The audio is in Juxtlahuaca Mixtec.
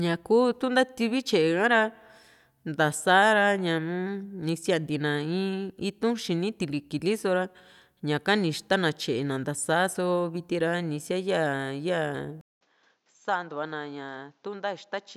ñaku tu ntativi tyee ha´ra ntasa ra ña-m ni siante na in in itu´n li xini tiliki li so´ra ñaka ni ixta na tye´e na nta´sa só viti ra ni kisia ya ya santuana ña tu nta ixta